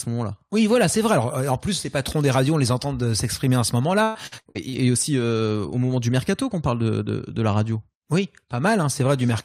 ce moment-là. Oui, voilà, c'est vrai. Euh, en plus, les patrons des radios, on les entend s'exprimer à ce moment-là. et aussi euh, au moment du mercato qu'on parle de la radio. Oui, pas mal. Hein. C'est vrai du